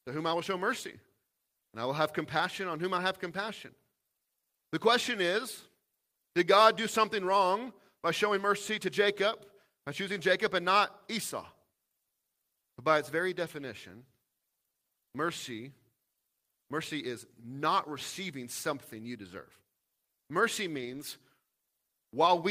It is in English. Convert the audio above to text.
to whom I will show mercy, and I will have compassion on whom I have compassion. The question is, did God do something wrong by showing mercy to Jacob, by choosing Jacob and not Esau? But by its very definition, mercy, mercy is not receiving something you deserve. Mercy means while we